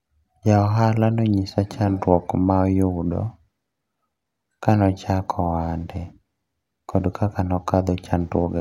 Jaohala nonyisa chandruok mayudo kanochako ohande kod kaka nokadho chandruogego.